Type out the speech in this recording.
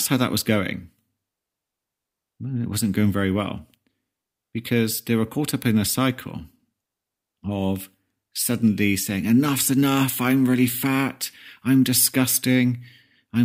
how that was going it wasn't going very well because they were caught up in a cycle of suddenly saying, Enough's enough, I'm really fat, I'm disgusting, I'm